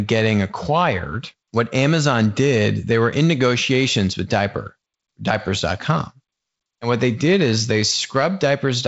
getting acquired, what Amazon did, they were in negotiations with diaper, diapers.com. And what they did is they scrubbed